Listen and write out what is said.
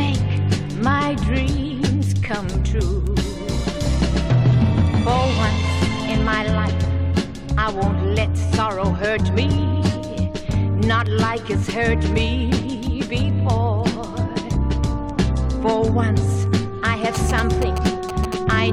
make my dreams come true. For once in my life, I won't let sorrow hurt me, not like it's hurt me.